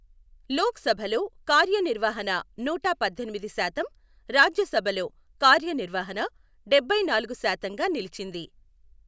లోక్ సభలో కార్యనిర్వహణ నూట పద్దెనిమిది శాతం, రాజ్య సభలో కార్యనిర్వహణ డెభ్బై నాలుగు శాతంగా నిలిచింది.